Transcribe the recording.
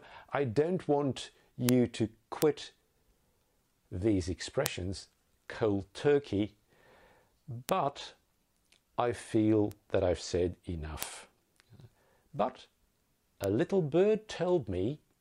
I don't want you to quit these expressions cold turkey, but I feel that I've said enough. But a little bird told me,